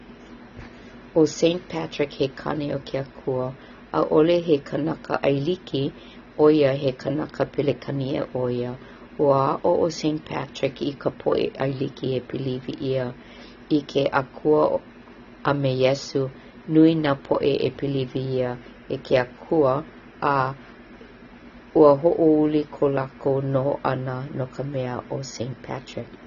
ʻO Saint Patrick he kane o ke Akua ʻAʻole he kanaka Ailiki ʻoia. He kanaka Pelekania ʻoia. Ua aʻo ʻo St. Patick i ka poʻe Ailiki e piliwi ʻia i ke Akua a me Iesu. Nui nā poʻe e piliwi ʻia e ke Akua a ua hoʻohuli kō lākou nohoʻana no ka mea o St. Patrick.